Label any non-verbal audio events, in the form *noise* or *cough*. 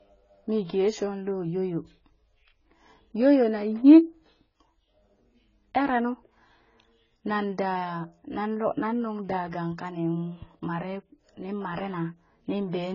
mii gee shoo loo yooyoo: yooyoo na yik *noise* erenu nan nun da, nan luk nan nungda gang kanin mare nin mare na nin ben